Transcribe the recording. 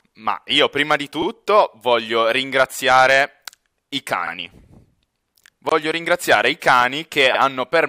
Ma io prima di tutto voglio ringraziare i cani. Voglio ringraziare i cani che hanno